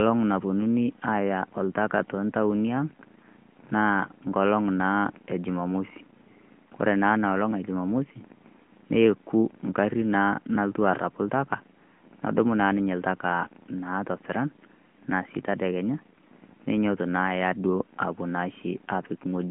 napuonunui aaya oltaka toontauni aang naa enkolong e jumamosi kore naa ina olong ejuma mosi neeku enkari naa nalotu anapu ltaka nedumu naa ninye oltaka tesiran entedekenya neinyiototo naa aya ashee aapik ng'weji